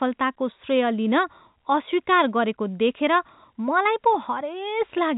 असफलताको श्रेय लिन अस्वीकार गरेको देखेर मलाई पो हरेस लागेर